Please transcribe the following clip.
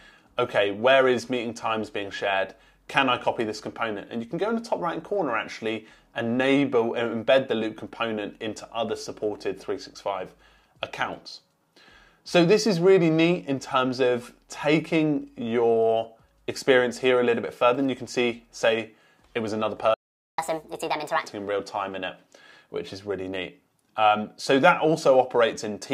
okay, where is meeting times being shared? Can I copy this component? And you can go in the top right corner actually, enable and uh, embed the loop component into other supported 365 accounts. So this is really neat in terms of taking your experience here a little bit further. And you can see, say, it was another person, you see them interacting in real time in it, which is really neat. Um, so that also operates in